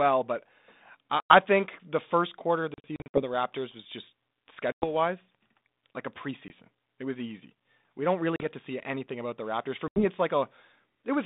well, but I, I think the first quarter of the season for the Raptors was just schedule wise, like a preseason. It was easy. We don't really get to see anything about the Raptors. For it's like a, it was